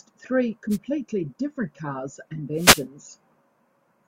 three completely different cars and engines.